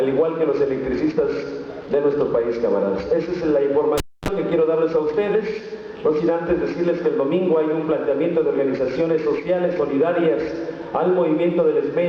al igual que los electricistas de nuestro país, camaradas. Esa es la información que quiero darles a ustedes, no sin antes decirles que el domingo hay un planteamiento de organizaciones sociales solidarias al movimiento del ESME